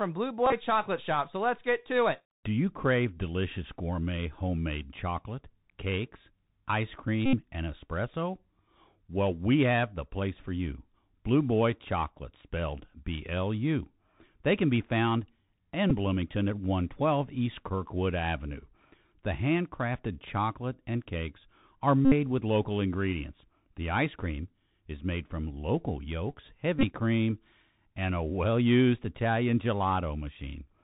from BLU Boy Chocolate Shop, so let's get to it. Do you crave delicious gourmet homemade chocolate, cakes, ice cream, and espresso? Well, we have the place for you. BLU Boy Chocolate, spelled B L U. They can be found and Bloomington at 112 East Kirkwood Avenue. The handcrafted chocolate and cakes are made with local ingredients. The ice cream is made from local yolks, heavy cream, and a well used Italian gelato machine.